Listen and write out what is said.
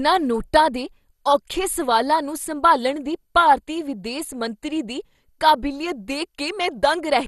ਨੋਟਾਂ ਦੇ ਔਖੇ ਸਵਾਲਾਂ ਨੂੰ ਸੰਭਾਲਣ ਦੀ ਭਾਰਤੀ ਵਿਦੇਸ ਮੰਤਰੀ ਦੀ ਕਾਬਲੀਅਤ ਦੇਖ ਕੇ ਮੈਂ ਦੰਗ ਰਹਿ